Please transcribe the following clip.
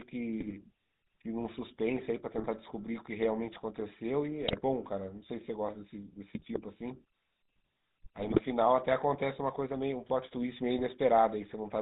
que que num suspense aí pra tentar descobrir o que realmente aconteceu e é bom, cara. Não sei se você gosta desse, desse tipo assim. Aí no final até acontece uma coisa meio, um plot twist meio inesperado aí que você não tava